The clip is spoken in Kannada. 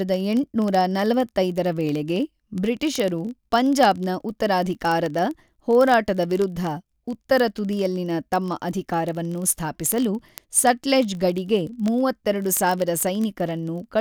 ಎಂಟುನೂರ ನಲವತ್ತೈದರ ವೇಳೆಗೆ ಬ್ರಿಟಿಷರು ಪಂಜಾಬ್ನ ಉತ್ತರಾಧಿಕಾರದ ಹೋರಾಟದ ವಿರುದ್ಧ , ಉತ್ತರ ತುದಿಯಲ್ಲಿನ ತಮ್ಮ ಅಧಿಕಾರವನ್ನು ಸ್ಥಾಪಿಸಲು ಸಟ್ಲೆಜ್ ಗಡಿಗೆ ಮೂವತ್ತೆರಡು ಸಾವಿರ ಸೈನಿಕರನ್ನು